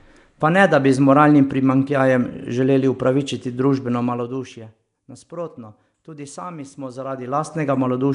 Pa ne da bi z moralnim primanjkljajem želeli upravičiti družbeno malodušje, nasprotno, tudi sami smo zaradi lastnega malodušja